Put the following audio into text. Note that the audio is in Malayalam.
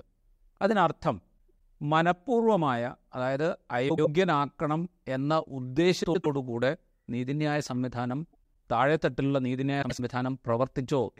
അതിനർത്ഥം മനഃപൂർവമായ അതായത് അയോഗ്യനാക്കണം എന്ന ഉദ്ദേശത്തോടുകൂടെ നീതിന്യായ സംവിധാനം താഴെത്തട്ടിലുള്ള നീതിന്യായ സംവിധാനം പ്രവർത്തിച്ചോ